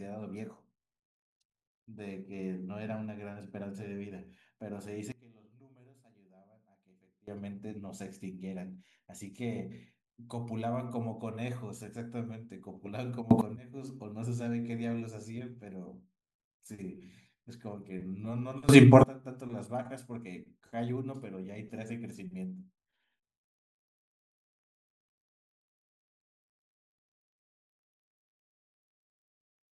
considerado viejo. de que no era una gran esperanza de vida, pero se dice que los números ayudaban a que efectivamente no se extinguieran. Así que copulaban como conejos, exactamente, copulaban como conejos o no se sabe qué diablos hacían, pero sí, es como que no, no nos importan tanto las vacas porque hay uno, pero ya hay tres en crecimiento.